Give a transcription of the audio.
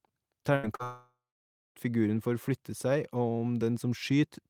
Terningkast figuren får flytta seg og om den som skyt,